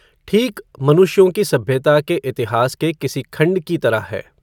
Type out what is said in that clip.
ठीक मनुष्यों की सभ्यता के इतिहास के किसी खण्ड की तरह है